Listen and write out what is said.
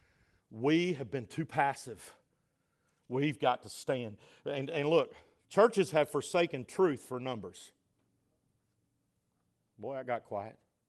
we have been too passive. We've got to stand. And, and look, churches have forsaken truth for numbers. Boy, I got quiet.